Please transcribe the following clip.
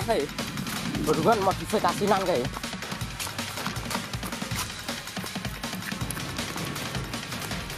kae barungan modifikasi nang kae eh?